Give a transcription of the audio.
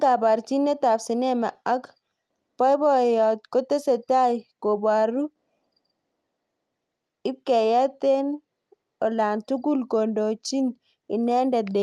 kabarjinet ab sinema ak boiboyrt kotesetai koboru lbkeyet eng olatukul kondojin inendet